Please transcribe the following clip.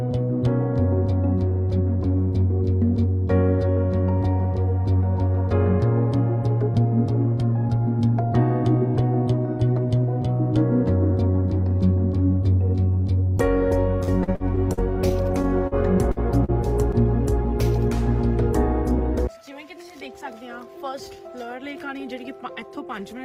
first lower lake ਆਣੀ ਜਿਹੜੀ ਕਿ ਇੱਥੋਂ 5 ਮਿੰਟ